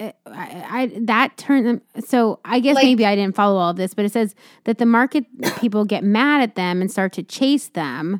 I, I that turned so I guess like, maybe I didn't follow all of this, but it says that the market people get mad at them and start to chase them,